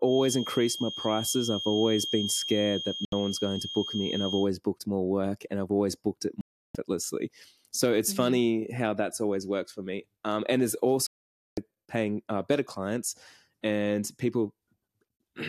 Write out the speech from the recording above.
always increased my prices, I've always been scared that no one's going to book me, and I've always booked more work, and I've always booked it effortlessly. So it's mm-hmm. funny how that's always worked for me. Um, and is also paying, uh, better clients, and people.